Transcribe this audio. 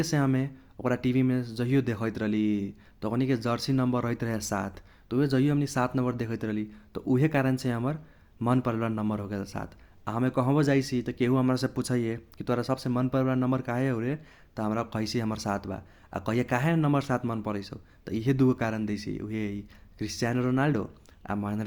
हमे ओकरा टिभीमे जाहियो देखैत रहली त ओकनीके जर्सी नंबर रहीत रहे सात त उइहे जहियो हमनी सात नंबर देखैत रहली त उइहे कारणसे हमर मन परेवाला नंबर होगेल सात। आ हमे कहबो जाइसी त केहु हमरासे पूछैये कि तोरा सबसे मन परेवाला नंबर काहे हौ रे? त हमरा कहैसि हमर सात बा। आ कहैये काहे नंबर सात मन परैसौ? त इहे दुगो कारण देइसि उहे क्रिस्टीयनों रोनाल्डो आ महेंद्र